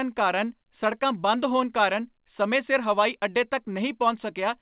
ਕਾਰਨ ਸੜਕਾਂ ਬੰਦ ਹੋਣ ਕਾਰਨ ਸਮੇਂ ਸਿਰ ਹਵਾਈ ਅੱਡੇ ਤੱਕ ਨਹੀਂ ਪਹੁੰਚ ਸਕਿਆ